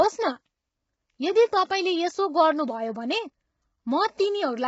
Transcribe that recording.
न! यदि तपाईँले यसो गर्नुभयो भने म तिनीहरूलाई